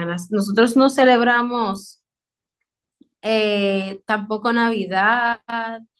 Nosotros no celebramos eh, tampoco Navidad,